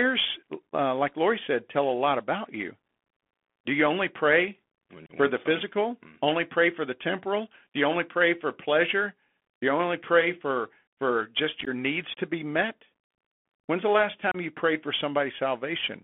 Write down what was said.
prayers, uh, like Lori said, tell a lot about you. Do you only pray for the something. physical? Mm-hmm. Only pray for the temporal? Do you only pray for pleasure? Do you only pray for for just your needs to be met? When's the last time you prayed for somebody's salvation?